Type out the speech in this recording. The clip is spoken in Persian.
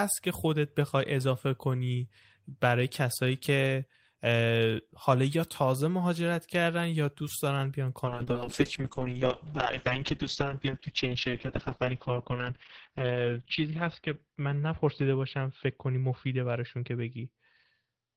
هست که خودت بخوای اضافه کنی برای کسایی که حالا یا تازه مهاجرت کردن یا دوست دارن بیان کانادا فکر میکنی یا و, اینکه دوست دارن بیان تو چین شرکت خفنی کار کنن چیزی هست که من نپرسیده باشم فکر کنی مفیده براشون که بگی